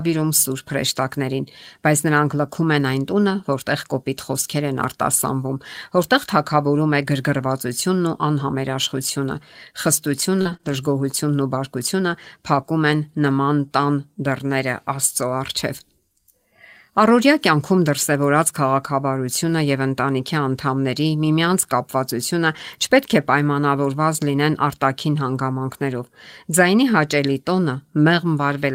հravirում սուրբ հրեշտակներին, բայց նրանք լքում են այն տունը, որտեղ կոպիտ խոսքեր են արտասանվում, որտեղ թակավորում է գրգռվածությունն ու անհամերաշխությունը, խստությունը, դժգոհությունն ու բարկությունը փակում են նման տան դռները Աստծո առջև։ Առօրյա կյանքում դրսևորած քաղաքավարությունը եւ ընտանիքի անդամների միմյանց կապվածությունը չպետք է պայմանավորված լինեն արտաքին հանգամանքներով։ Ձայնի հաճելի տոնը, մեղմ